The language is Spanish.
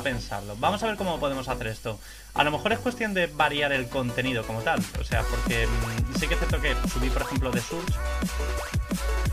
pensarlo. Vamos a ver cómo podemos hacer esto. A lo mejor es cuestión de variar el contenido como tal. O sea, porque mm, sí que es cierto que subí, por ejemplo, de Surge